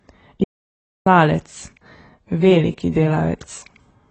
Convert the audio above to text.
Je profesionalec, veliki delavec.